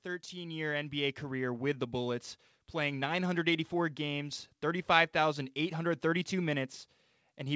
13 year NBA career with the Bullets, playing 984 games, 35,832 minutes, and he